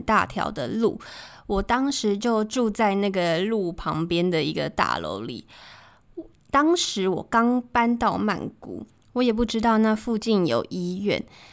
大条的路，我当时就住在那个路旁边的一个大楼里。当时我刚搬到曼谷，我也不知道那附近有医院，